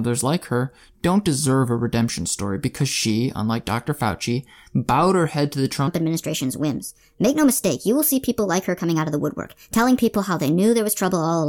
others like her don't deserve a redemption story because she, unlike Dr. Fauci, bowed her head to the Trump administration's whims. Make no mistake, you will see people like her coming out of the woodwork, telling people how they knew there was trouble all